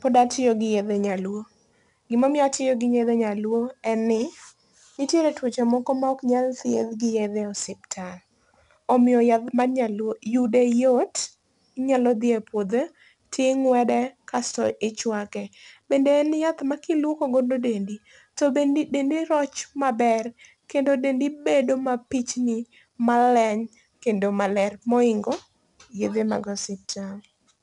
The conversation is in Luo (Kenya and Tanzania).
pod atiyo gi yedhe nyaluo. Gimomiyo atiyo gi yedhe nyaluo en ni ntie tuoche moko mok nyal thiedh gi yedhe osiptal. omiyo yath mag nyaluo yude yot inya dhi e puodho ting'wede kasto ichwake. Bende en yath ma kiluoko godo dendi to dendi roch maber kendo dendi bedo mapichni, maleny kendo maler moingo yedhe mag osiptal.